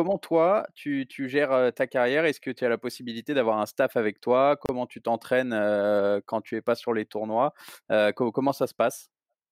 comment toi, tu, gères ta carrière Est-ce que tu as la possibilité d'avoir un staff avec toi Comment tu t'entraînes quand tu n'es pas sur les tournois comment ça se passe